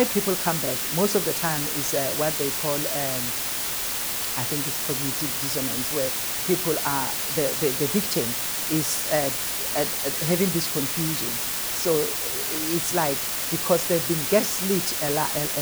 people come back most of the time is uh, what they call um, I think it's cognitive dissonance where people are, the, the, the victim is uh, at, at having this confusion. So it's like, because they've been gaslit a, lot, a, a